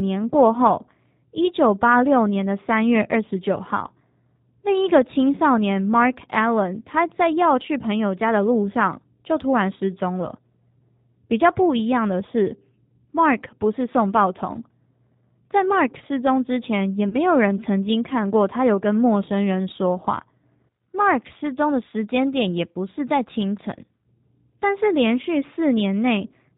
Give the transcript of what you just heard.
年过后，一九八六年的三月二十九号。另一个青少年 Mark Allen，他在要去朋友家的路上就突然失踪了。比较不一样的是，Mark 不是送报童。在 Mark 失踪之前，也没有人曾经看过他有跟陌生人说话。Mark 失踪的时间点也不是在清晨。但是，连续四年内，